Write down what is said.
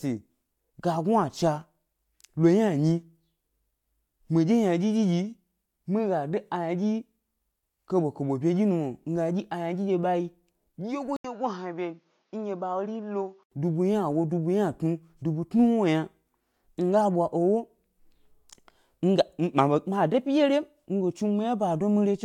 ga gnuacha lo yna nyi, midye yndyi dyi dyiiy, mi ga de aynadyi keɓo-keɓo bye dyi mo, nga dyi aynadyi ndye ba yi dyegoyi-dyegoyi hna bye n, ndye bari lo dubu ynawo, dubu ynatnu, dubu tnuwnyi yna, mi ga ɓwa ewo, nga n ma ma de pyi dye re m, mi ga lo chni wna ba do mi re